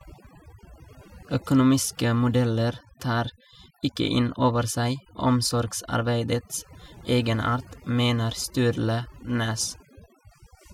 - Økonomiske modeller tar ikke inn over seg omsorgsarbeidets egenart, mener Sturle Næss.